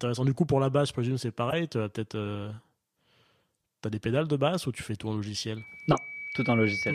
intéressant. Du coup, pour la basse, je présume c'est pareil. Tu as peut-être as des pédales de basse ou tu fais tout en logiciel Non, tout en logiciel.